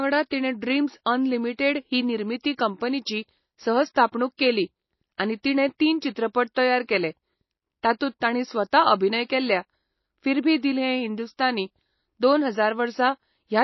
वांगडा तिणें Dreamz Unlimited ही निर्मिती कंपनीची सह स्थापणूक केली आनी तिणें तीन चित्रपट तयार केले, तातूंत तांणी स्वता अभिनय केल्ल्या फिर भी दिल है हिंदुस्तानी दोन हजार वर्सा ह्या